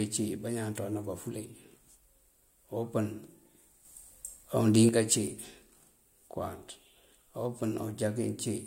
cí bañaan aţona bafule, á upën á undiŋa cí, këwáanţ á upën ujakiŋ cí